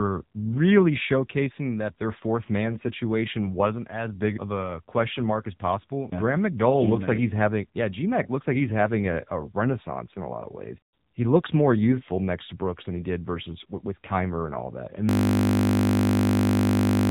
for really showcasing that their fourth man situation wasn't as big of a question mark as possible. Yeah. Graham McDowell G-Mac. looks like he's having, yeah, GMAC looks like he's having a, a, renaissance in a lot of ways. He looks more youthful next to Brooks than he did versus w- with Kaymer and all that. And